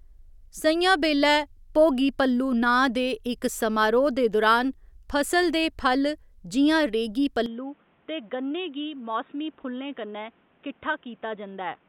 स'ञां बेल्लै भोगी पल्लू नांऽ दे इक समारोह्‌‌ दे दुरान, फसल दे फल जि'यां रेगी पल्लू ते गन्ने गी मौसमी फुल्लें कन्नै किट्ठा कीता जंदा ऐ।